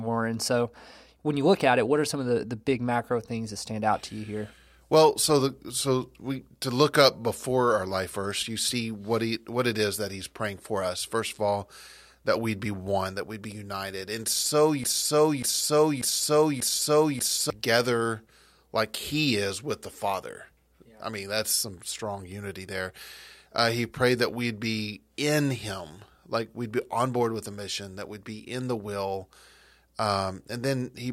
more. And so, when you look at it, what are some of the the big macro things that stand out to you here? Well, so the so we to look up before our life verse, you see what he what it is that he's praying for us. First of all, that we'd be one, that we'd be united. And so together like he is with the Father. Yeah. I mean, that's some strong unity there. Uh, he prayed that we'd be in him, like we'd be on board with the mission, that we'd be in the will. Um, and then he